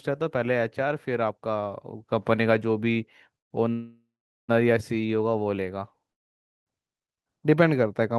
है तो पहले एच आर फिर आपका कंपनी का जो भी ओनर या सी ई ओ का वो लेगा डिपेंड करता है